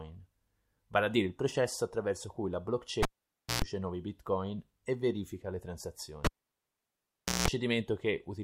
vale a dire il processo attraverso cui la blockchain produce nuovi Bitcoin e verifica le transazioni. procedimento che